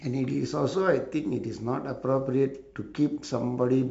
and it is also I think it is not appropriate to keep somebody